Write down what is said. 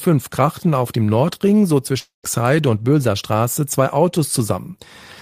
fünf krachten auf dem Nordring, so zwischen Gexheide und Bülser Straße, zwei Autos zusammen.